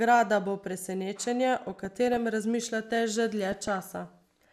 Nagrada bo presenečenje, o katerem razmišljate že dlje časa.